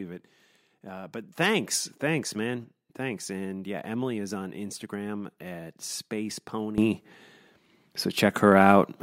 it. Uh, but thanks. Thanks, man. Thanks. And yeah, Emily is on Instagram at Space Pony. So check her out.